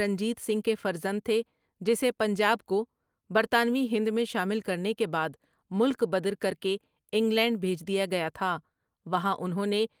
رنجیت سنگھ کے فرزند تھے ، جسے پنجاب کو برطانوی ہند میں شامل کرنے کے بعد ملک بدر کرکے انگلینڈ بھیج دیا گیا تھا ٛوہاں انہوں نے